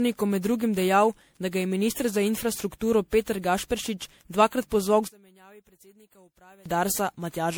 med drugim dejal, da ga je minister za infrastrukturo Peter Gašperšič dvakrat pozval k zamenjavi predsednika uprave Darsa Matjaža